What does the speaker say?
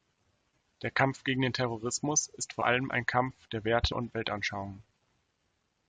Der Kampf gegen den Terrorismus ist vor allem ein Kampf der Werte und Weltanschauungen.